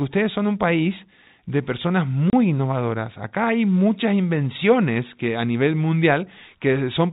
ustedes son un país de personas muy innovadoras. Acá hay muchas invenciones que a nivel mundial que son